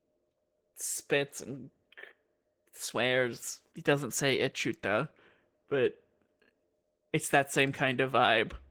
spits and swears. He doesn't say Echuta, but it's that same kind of vibe.